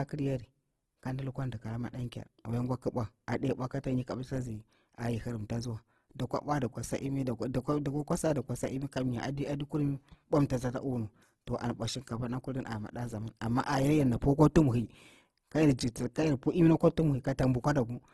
kleri, kan lukwa diki da maɗanker wai ngwa adi bwa ka yahirmta tsiwa, dakwa kwasa da kwa sa imi karnnya aɗi kurir bwantatsi ata uwa. To an bwa shinkafa na kulim a mada zaman, amma a yaru yarna pu akwa tuhum hiyi ka yar pu imi akwa tuhum kota bu kadaku